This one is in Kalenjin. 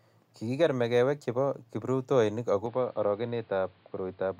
kikier mekewek chebo kiprutoinik akobo orokenetab koroitab